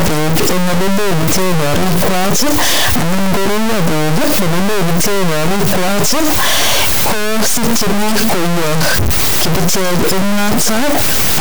beek eng ole lekite korikwach ii, amun ngoruiyo beek ii olelekite korikwach ii ko sikchini koio kibichek eng yoto